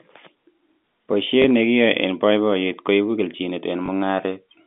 Boishet nekiyae eng' boiboyet koibu keljinet eng' mung'aret